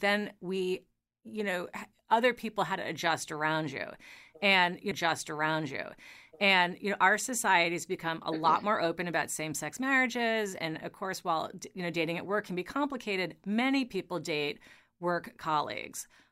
then we, you know, other people how to adjust around you. And you know, our society has become a lot more open about same-sex marriages, and of course, while you know, dating at work can be complicated, many people date work colleagues.